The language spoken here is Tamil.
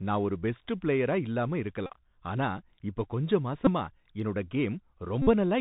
நான் ஒரு பெஸ்ட் பிளேயரா இல்லாம இருக்கலாம், ஆனா இப்ப கொஞ்ச மாசமா என்னோட கேம் ரொம்ப நல்லா